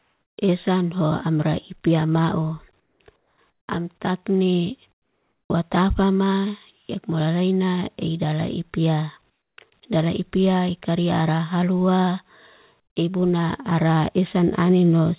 esan hoa amra ipiama'u. Am takni watafama ik mulalaina idala ipia. Idala ipia ikaria arahalua ibuna ara esan anin no